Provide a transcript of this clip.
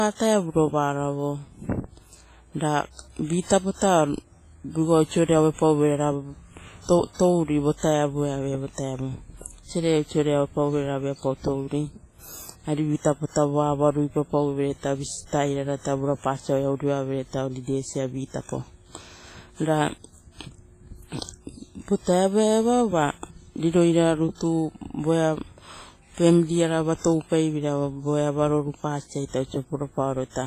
varao vo, ra vitapoita vigoa oisiore auepau vere ra touri vo vo vutaia evo vuta, esere osiore auepau vere ra viapau touri ari vitapoita voa ava ruipapa-uvereta taveteiraraita vurapasia oea urioavere reareasia viita. Ra vo vutaia eva uva riroirara rutu voea riro aorova toupau veira voeava rorapasa ita oiso purapaoroita